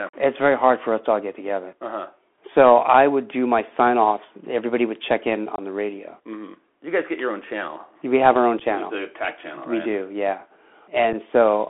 it's very hard for us to all get together. Uh-huh. So I would do my sign offs. Everybody would check in on the radio. Mm-hmm. You guys get your own channel. We have our own channel. The attack channel. Right? We do, yeah. And so